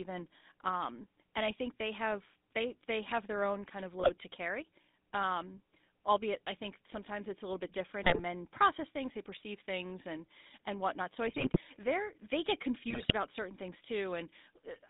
even um, and I think they have they they have their own kind of load to carry. Um, albeit I think sometimes it's a little bit different and men process things, they perceive things and and whatnot. So I think they're they get confused about certain things too and uh,